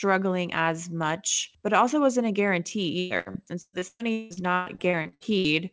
struggling as much, but it also wasn't a guarantee either. And so this money was not guaranteed